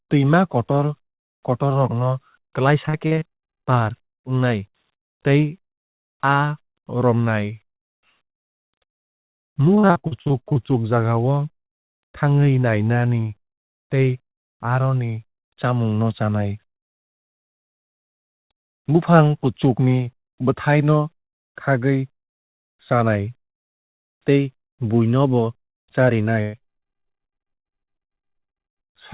twuima kotor kotor rok no klaisa khe par wngnai tei aa romnai. Mura kuchuk kuchuk jaga o thangwui nainani tei aroni chamung no chanai. Bufang kuchuk ni bwthai no khagwui chanai tei buino bo charwnai.